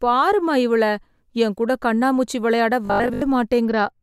பாரும்மா இவள... எங்கூட கண்ணாமூச்சி வெளையாட வரவே மாட்டேங்கறா.